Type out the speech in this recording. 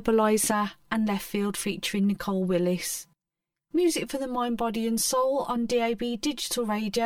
Herbaliser, and Leftfield featuring Nicole Willis. Music for the mind, body, and soul on DAB digital radio